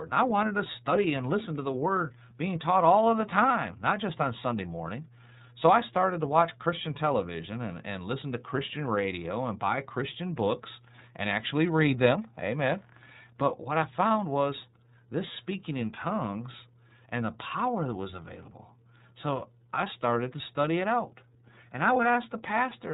and I wanted to study and listen to the Word being taught all of the time, not just on Sunday morning. So I started to watch Christian television and, and listen to Christian radio and buy Christian books and actually read them. Amen. But what I found was this speaking in tongues and the power that was available. So I started to study it out. And I would ask the pastor